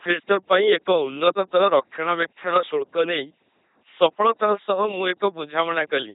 Filter ପାଇଁ ଏକ ଉନ୍ନତତର ରକ୍ଷଣାବେକ୍ଷଣ ଶୁଳ୍କ ନେଇ ସଫଳତାର ସହ ମୁଁ ଏକ ବୁଝାମଣା କଲି।